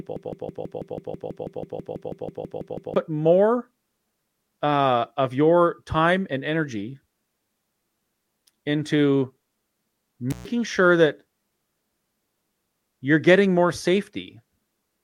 people. put more uh, of your time and energy into making sure that you're getting more safety